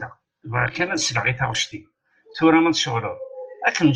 ; bɣiɣ kan ad d-sleɣ i taɣect-im. Tura ma tceɣleḍ ad kem-ǧǧeɣ